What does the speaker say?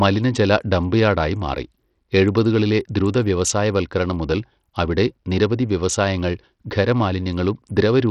മലിനജല ഡംപ് യാർഡായി മാറി, എഴുപതുകളിലെ ദ്രുത വ്യവസായവൽക്കരണം മുതൽ അവിടെ നിരവധി വ്യവസായങ്ങൾ ഖരമാലിന്യങ്ങളും